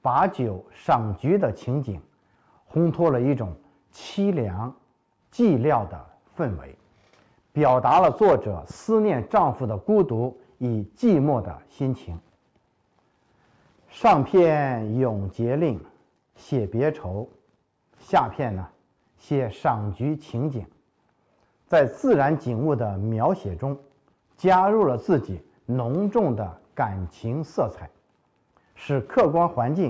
把酒赏菊的情景，烘托了一种凄凉寂寥的氛围，表达了作者思念丈夫的孤独与寂寞的心情。上片《永结令》写别愁，下片呢写赏菊情景。在自然景物的描写中，加入了自己浓重的感情色彩，使客观环境